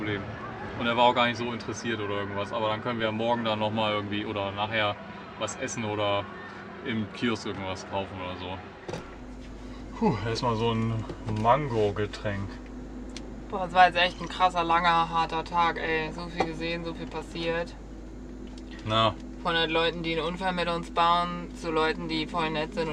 Problem. Und er war auch gar nicht so interessiert oder irgendwas. Aber dann können wir morgen dann nochmal irgendwie oder nachher was essen oder im Kiosk irgendwas kaufen oder so. Puh, erstmal so ein Mango-Getränk. Boah, das war jetzt echt ein krasser, langer, harter Tag, ey. So viel gesehen, so viel passiert. Na, von den Leuten, die einen Unfall mit uns bauen, zu Leuten, die voll nett sind